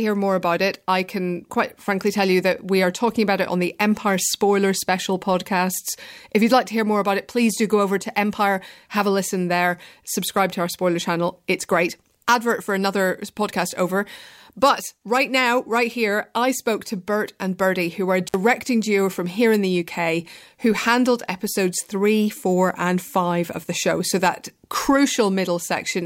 hear more about it, I can quite frankly tell you that we are talking about it on the Empire Spoiler Special podcasts. If you'd like to hear more about it, please do go over to Empire, have a listen there, subscribe to our spoiler channel. It's great. Advert for another podcast over. But right now, right here, I spoke to Bert and Bertie, who are a directing duo from here in the UK, who handled episodes three, four, and five of the show. So that crucial middle section,